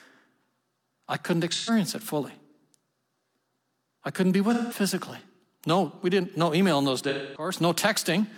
I couldn't experience it fully. I couldn't be with physically. No, we didn't, no email in those course, no texting,